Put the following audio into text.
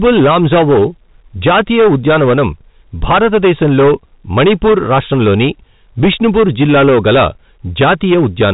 లామ్జావో జాతీయ ఉద్యానవనం భారతదేశంలో మణిపూర్ రాష్ట్రంలోని బిష్ణుపూర్ జిల్లాలో గల జాతీయ ఉద్యానం.